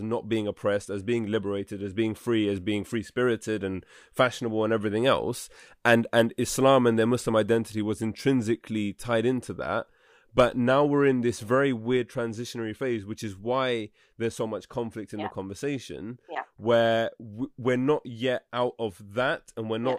not being oppressed as being liberated as being free as being free spirited and fashionable and everything else and and islam and their muslim identity was intrinsically tied into that but now we're in this very weird transitionary phase which is why there's so much conflict in yeah. the conversation yeah where we're not yet out of that and we're not